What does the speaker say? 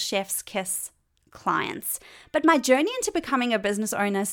chef's kiss clients. But my journey into becoming a business owner